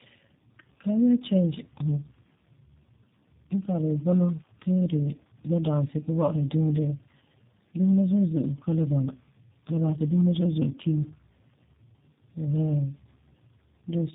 Climate change hmm, n tari bunɔ teere la l daanseko bɔ'ɔra dunia de la dusi la zo'e zo'e ka le bɔna. L basɛ ti dusi la zo'e zo'e ki mɛ. Ɛɛn hɛɛn. Dunsi'a